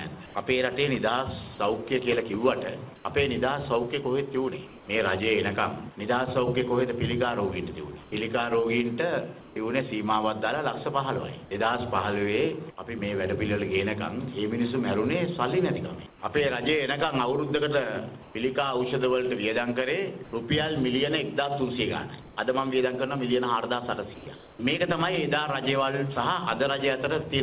නැද්ද? අපේ රටේ නිදහස් සෞඛ්‍ය කියලා කිව්වට අපේ නිදහස් සෞඛ්‍ය කොහෙද තියුනේ? මේ රජයේ එනකම් නිදහස් සෞඛ්‍ය කොහෙද පිළිකා රෝගීන්ට තියුනේ? පිළිකා රෝගීන්ට තියුනේ සීමාවක් දාලා ලක්ෂ 15යි. 2015 අපි මේ වැඩ පිළිවෙල ගේනකම් මේ මිනිස්සු මැරුණේ සල්ලි නැතිකමයි. අපේ රජය එනකන් අවුරුද්දකට පිළිකා ඖෂධ වලට වියදම් කරේ රුපියල් මිලියන 1300 ගාණයි. අද මම වියදම් කරනවා මිලියන 4800ක්. මේක තමයි එදා රජවල් සහ අද රජය අතර තියෙන